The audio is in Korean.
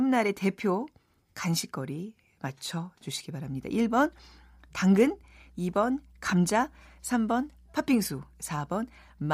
여름날의 대표 간식거리 맞춰 주시기 바랍니다. 1번 당근, 2번 감자, 3번 팥빙수, 4번